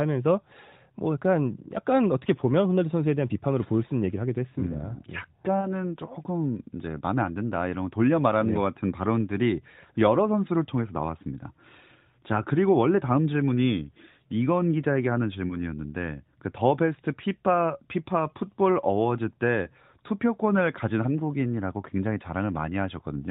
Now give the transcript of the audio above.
하면서 뭐 약간 약간 어떻게 보면 호날두 선수에 대한 비판으로 보일 수 있는 얘기를 하기도 했습니다. 음, 약간은 조금 이제 마음에 안 든다 이런 돌려 말하는 네. 것 같은 발언들이 여러 선수를 통해서 나왔습니다. 자 그리고 원래 다음 질문이 이건 기자에게 하는 질문이었는데 그 더 베스트 피파 피파 풋볼 어워즈 때 투표권을 가진 한국인이라고 굉장히 자랑을 많이 하셨거든요.